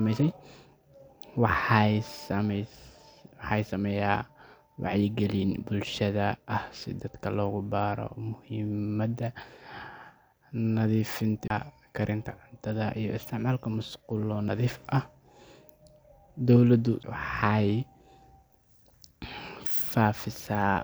Waxaa la sameeyaa wacyigelin bulshada ah si dadka loogu baro muhiimadda nadiifinta karinta cuntada, iyo isticmaalka musqulo nadiif ah. Dowladdu waxay fidisaa biyaha nadiifka ah iyadoo adeegsanaysa water trucking ama rakibidda ceelal degdeg ah, si loo hubiyo in dadku aysan cabbin biyo wasakhaysan. Sidoo kale,